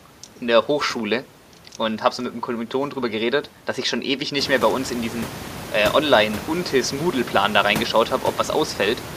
in der Hochschule und habe so mit einem Kommilitonen drüber geredet, dass ich schon ewig nicht mehr bei uns in diesen äh, Online-Untis-Moodle-Plan da reingeschaut habe, ob was ausfällt.